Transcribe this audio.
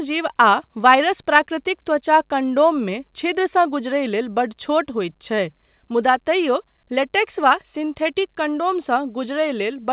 आ वायरस प्राकृतिक त्वचा कण्डोममे छिद्रसँ गुजरय लेल बड्ड छोट होइत छै मुदा तइयो लेटेक्स वा सिंथेटिक कण्डोमसँ गुजरय लेल